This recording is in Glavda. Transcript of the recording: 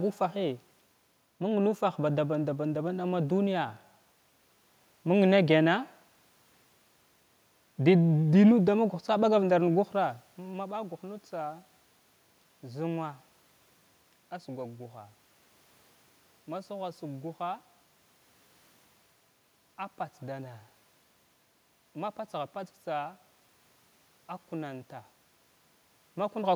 ufahahi məng nufhah daban daɓan daɓan ma duniya məng na gyanna, dəy dəynud dama guhtsa ɓagav ndar guhna ma ɓa guhnudtsa zunwa asugwa ka guha’a ma sughasug k-guha a pats dana ma pats gha patsg tsa a kunata ma kungha